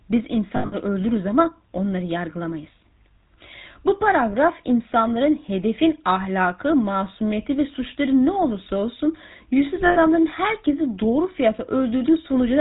Biz insanları öldürürüz ama onları yargılamayız. Bu paragraf insanların hedefin ahlakı, masumiyeti ve suçları ne olursa olsun yüzsüz adamların herkesi doğru fiyata öldürdüğü sonucuna